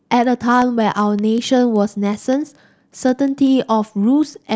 at a time where our nation was nascent certainty of rules